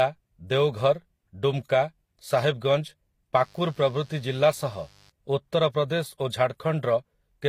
ଦେଓଘର୍, ଡୁମ୍‌କା, ସାହେବ୍‌ଗଞ୍ଜ, ପାକୁର୍ ପ୍ରଭୃତି ଜିଲ୍ଲା ସହ ଉତ୍ତରପ୍ରଦେଶ ଓ ଝାଡ଼ଖଣ୍ଡର